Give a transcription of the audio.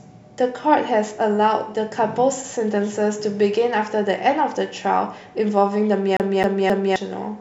the court has allowed the couple's sentences to begin after the end of the trial involving the Myanmar national